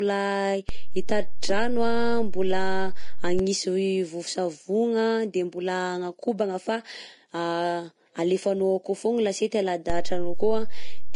mbola hitati-drano anh, mbola hagnisy vovon-savogna de mbola hagnakobana fa alefanao akao foagna lasiety, alahadahatranao akao anh